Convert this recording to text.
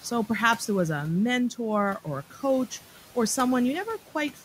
So perhaps there was a mentor or a coach or someone you never quite